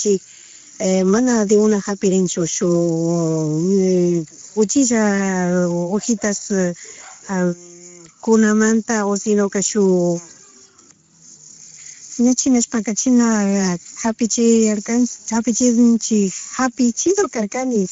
mana de una japirinchuk shuk uchilla, ojitas cunamanta, o sinoka shuk, ña chinashkapa china japichirka japichinchik japichidurkarkarkani